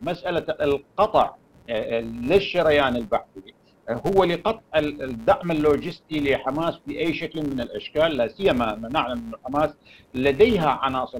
مسألة القطع للشريان البحثي هو لقطع الدعم اللوجستي لحماس باي شكل من الاشكال لا سيما ما نعلم ان حماس لديها عناصر